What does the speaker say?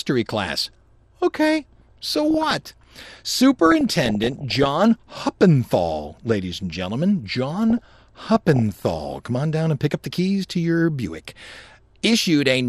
history class. Okay, so what? Superintendent John Huppenthal, ladies and gentlemen, John Huppenthal, come on down and pick up the keys to your Buick, issued a